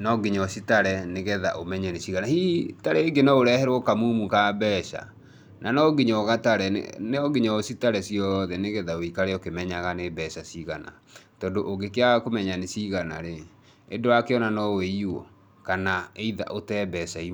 no nginya ũcitare nĩgetha ũmenye nĩ cigana. Hihi ta rĩngĩ no ũreherwo kamumu ka mbeca, na no nginya ũgatare, no nginya ũcitare ciothe nĩgetha wĩikare ũkĩmenyaga nĩ mbeca cigana. Tondũ ũngĩkĩaga kũmenya nĩ cigana rĩ, ĩ ndũrakĩona no wĩiywo, kana either ũte mbeca